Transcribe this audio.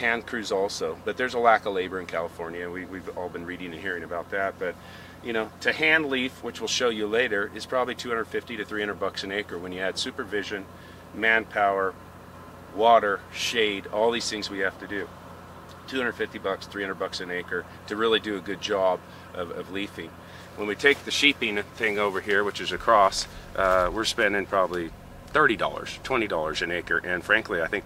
hand crews also, but there's a lack of labor in California. We, we've all been reading and hearing about that, but you know, to hand leaf, which we'll show you later, is probably 250 to 300 bucks an acre when you add supervision, manpower, water, shade, all these things we have to do. 250 bucks, 300 bucks an acre to really do a good job of, of leafing. When we take the sheeping thing over here, which is across, uh, we're spending probably $30, $20 an acre, and frankly, I think